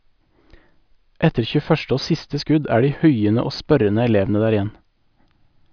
Etter 21. og siste skudd er de huiende og spørrende elevene der igjen.